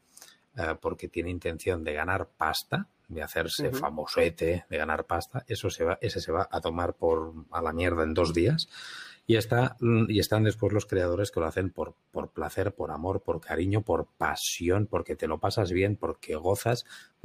eh, porque tiene intención de ganar pasta, de hacerse famosete, de ganar pasta, eso se va, ese se va a tomar por a la mierda en dos días. Y, está, y están después los creadores que lo hacen por, por placer, por amor, por cariño, por pasión, porque te lo pasas bien, porque gozas,